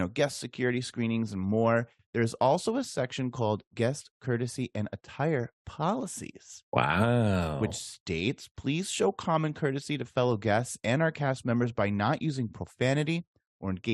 know, guest security screenings, and more. There's also a section called guest courtesy and attire policies. Wow. Which states please show common courtesy to fellow guests and our cast members by not using profanity or